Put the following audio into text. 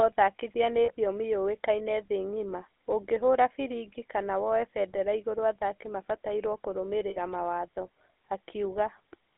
ũthakithia ni thiomi yowekaine thĩ ngima , ũngĩhora firĩbĩ kana woye federa igũrũ athaki mafatairwo kũrũmerera mawatho," akiuga